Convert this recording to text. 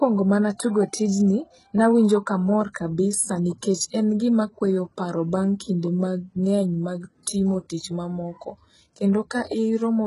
mokwongo manatugo tijni, nawinjo kamor kabisa nikech en gima kweyo paro bang' kinde mag ng'eny mag timo tich mamoko kendo ka iromo